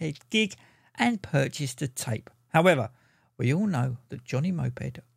gig and purchased a tape. However, we all know that Johnny Moped